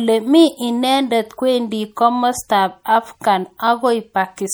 mi inendet kwendi kimosta ab Afghan akoi Pakistan.